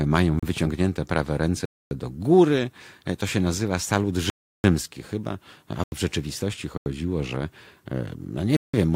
e, mają wyciągnięte prawe ręce do góry. E, to się nazywa salut rzymski chyba, a w rzeczywistości chodziło, że, no nie wiem,